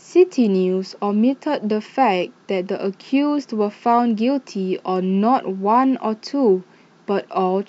City News omitted the fact that the accused were found guilty on not one or two but all